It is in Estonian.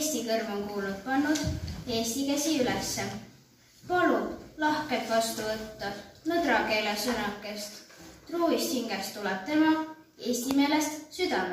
Eesti kõrv on kuulnud pannud, Eesti käsi ülesse. palub lahkelt vastu võtta nõdra keele sõnakest. truuist hingest tuleb tema, Eesti meelest südamest.